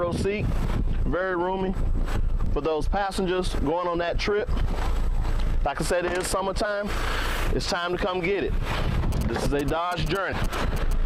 row seat, very roomy for those passengers going on that trip. Like I said, it is summertime. It's time to come get it. This is a Dodge Journey.